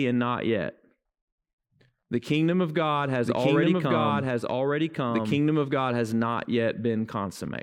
and not yet. The kingdom of God has already come, the kingdom of God has not yet been consummated.